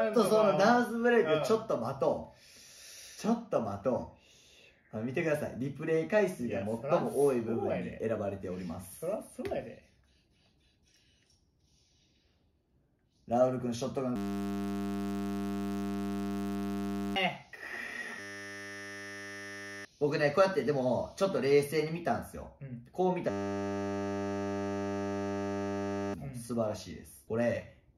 っとそのダンスブレイク、ちょっと待とう。ちょっと待とう。あ見てください。リプレイ回数が最も多い部分に選ばれております。そらそうやで。ラウル君、ショットガンね僕ね、こうやって、でも、ちょっと冷静に見たんですよ。うん、こう見たもん。うん、素晴らしいです。俺、